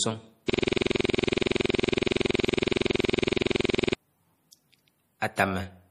úsúng àtám̃a